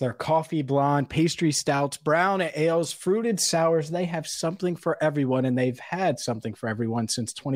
their coffee blonde, pastry stouts, brown ales, fruited sours. They have something for everyone, and they've had something for everyone since